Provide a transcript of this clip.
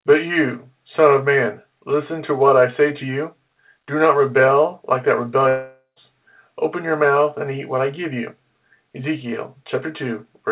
But you, son of man, listen to what I say to you. Do not rebel like that rebellious house. Open your mouth and eat what I give you. Ezekiel chapter 2,